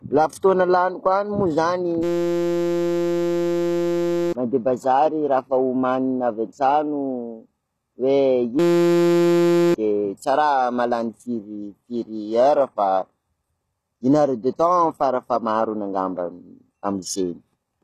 fotoana laniko any moa zany, mandeha bazary raha efa homanina avy an-trano hoe de tsa raha mahalany firy firy heure fa une heure de temps farafahamarony angambany amin'izeny.